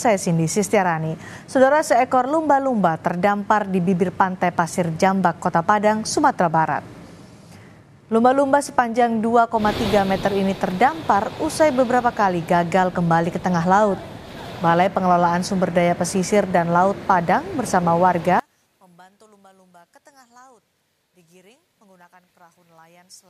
saya Cindy Sistiarani. Saudara seekor lumba-lumba terdampar di bibir pantai Pasir Jambak, Kota Padang, Sumatera Barat. Lumba-lumba sepanjang 2,3 meter ini terdampar usai beberapa kali gagal kembali ke tengah laut. Balai Pengelolaan Sumber Daya Pesisir dan Laut Padang bersama warga membantu lumba-lumba ke tengah laut. Digiring menggunakan perahu nelayan